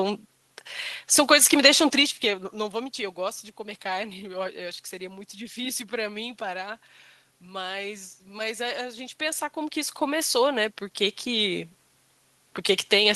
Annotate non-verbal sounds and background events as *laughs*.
são coisas que me deixam triste, porque eu não vou mentir, eu gosto de comer carne, *laughs* eu, a- eu acho que seria muito difícil para mim parar, mas, mas a, a gente pensar como que isso começou, né? Por que que, por que que tem